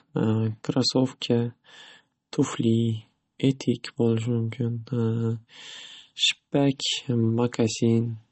krasovka, tufli, etik bo'lishi mumkin shippak, makasin,